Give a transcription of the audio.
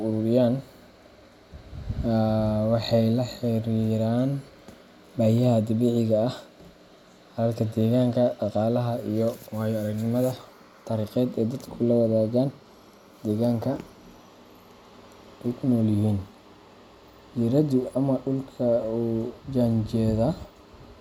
uawuriyan aa waxay laxariran bahiyaha dabiciga ah halka deganka deganka daqalaha iyo wayo aragnima tarikda ay dadku lawadagan, deganka ay kunolyixin jiranadaa ama dulka ay ujandeda